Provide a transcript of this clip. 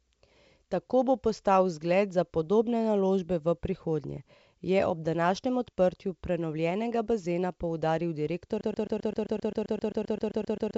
Tako bo postal zgled za podobne naložbe v prihodnje, je ob današnjem odprtju prenovljenega bazena poudaril direktor